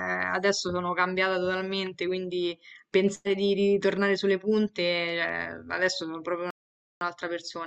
adesso sono cambiata totalmente, quindi pensare di ritornare sulle punte, eh, adesso sono proprio un'altra persona.